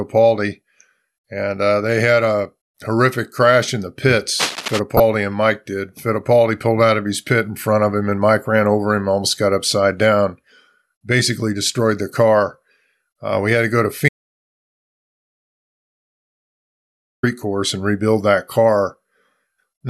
Fittipaldi, and uh, they had a horrific crash in the pits. Fittipaldi and Mike did. Fittipaldi pulled out of his pit in front of him, and Mike ran over him, almost got upside down, basically destroyed the car. Uh, we had to go to Phoenix street course and rebuild that car.